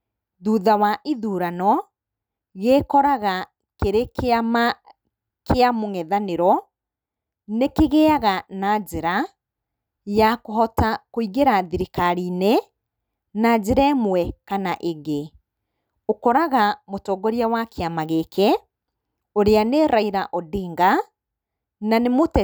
thutha wa ithurano gĩkoraga kĩrĩ kĩama kĩa mũng'ethanĩro nĩkĩgĩyaga na njĩra ya kũhota kũingĩra thirikari-inĩ na njĩra ĩmwe kana ĩngĩ. Ũkoraga mũtongoria wa kĩama gĩkĩ ũrĩa nĩ Raila Odinga na nĩ mũteti